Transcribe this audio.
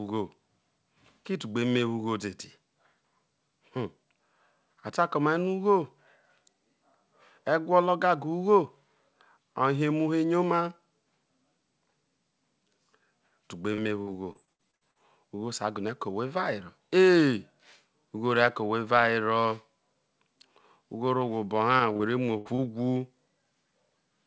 ugho, ke̱ tube eme yo̱ ughodede itum a take̱ omai no̱ ugho egwolo gaga ugho ooye ho̱ emuho eyoma tube eme yo ugho. Ugho sai gine̱ ke̱ ohwo evawero ee. Ugo re̱ ke̱ ohwo evawere ugho rre owhe obo ha whe re mu ofi whu,